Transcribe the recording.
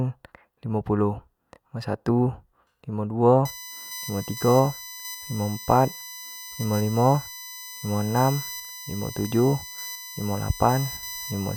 limo puluh, limo satu, limo duo, limo tigo, limo empat, limo limo, limo enam, limo tujuh, limo lapan, limo